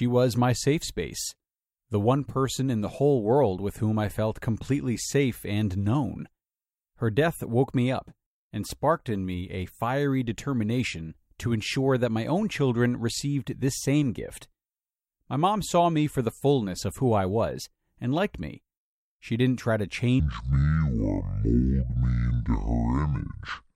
was my safe space, the one person in the whole world with whom I felt completely safe and known. Her death woke me up and sparked in me a fiery determination to ensure that my own children received this same gift. My mom saw me for the fullness of who I was and liked me. She didn't try to change me or mold me into her image.